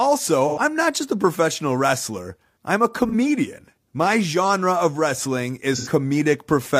Also, I'm not just a professional wrestler, I'm a comedian. My genre of wrestling is comedic